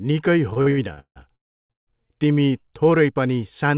निकै होइन, तिमी थोरै पनि